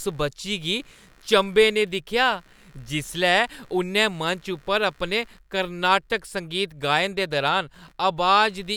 बच्ची गी चंभे च दिक्खेआ जिसलै उʼन्नै मंच उप्पर अपने कर्नाटक संगीत गायन दे दुरान अबाज दी